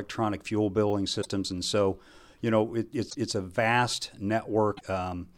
electronic fuel billing systems, and so you know it, it's it's a vast network. Um,